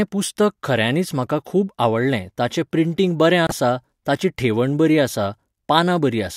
पुस्तक खऱ्यांनीच म्हाका खूब आवडलें ताचें प्रिटींग बरें आसा, ताची ठेवण बरी आसा, पानां बरीं आसात